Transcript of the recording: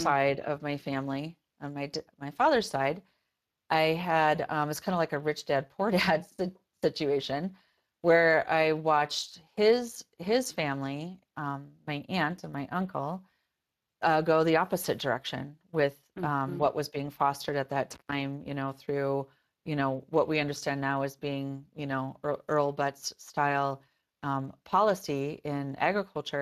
side of my family, on my my father's side, I had um, it's kind of like a rich dad poor dad situation where I watched his his family, um, my aunt and my uncle, uh, go the opposite direction with um, mm-hmm. what was being fostered at that time, you know, through, you know, what we understand now as being, you know, Earl Butz style um, policy in agriculture